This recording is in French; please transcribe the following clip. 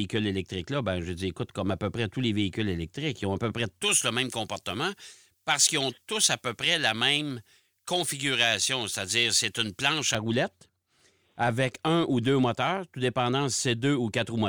véhicule électrique-là? Ben, je dis, écoute, comme à peu près tous les véhicules électriques, ils ont à peu près tous le même comportement parce qu'ils ont tous à peu près la même configuration. C'est-à-dire, c'est une planche à roulettes avec un ou deux moteurs, tout dépendant si c'est deux ou quatre roues